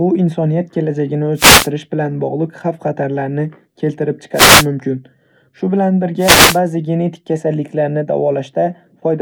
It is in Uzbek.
bu insoniyat kelajagini o‘zgartirish bilan bog‘liq xavf-xatarlarni keltirib chiqarishi mumkin. Shu bilan birga, ba'zi genetik kasalliklarni davolashda